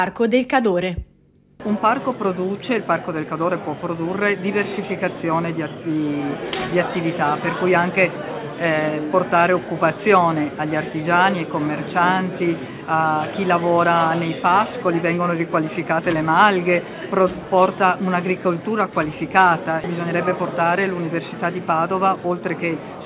Parco del Cadore. Un parco produce, il Parco del Cadore può produrre diversificazione di, di, di attività, per cui anche eh, portare occupazione agli artigiani, ai commercianti, a chi lavora nei pascoli, vengono riqualificate le malghe, porta un'agricoltura qualificata. Bisognerebbe portare l'Università di Padova, oltre che